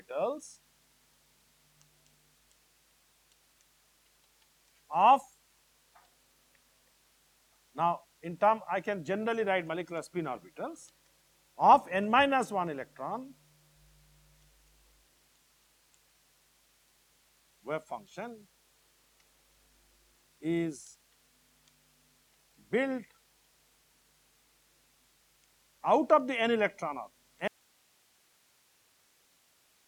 orbitals of now, in term I can generally write molecular spin orbitals of n minus 1 electron wave function is built out of the n electron of